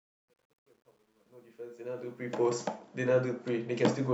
ya lor just go and help only what no difference and I'm do pre post didn't I do pre they can still go